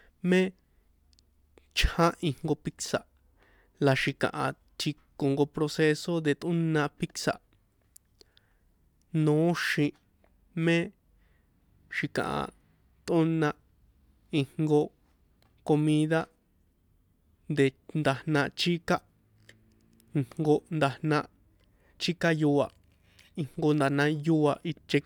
mé chján ijnko pizza la xi̱kaha tjiko jnko proceso de tꞌóna pizza noóxin mé xi̱kaha tꞌóna ijnko comida de nda̱jna chika ijnko nda̱jna chíka yóa ijnko nda̱jna yoa nchekꞌin